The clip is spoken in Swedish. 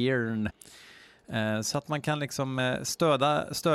tiern. Eh, så att man kan liksom eh, stöda, stödja